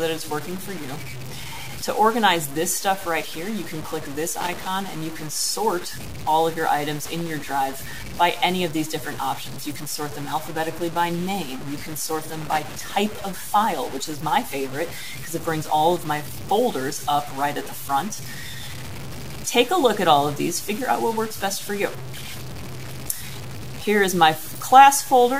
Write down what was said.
that it's working for you. To organize this stuff right here, you can click this icon and you can sort all of your items in your drive by any of these different options. You can sort them alphabetically by name. You can sort them by type of file, which is my favorite because it brings all of my folders up right at the front. Take a look at all of these, figure out what works best for you. Here is my class folder,